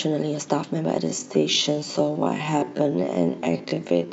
fortunately A staff member at the station saw what happened and activated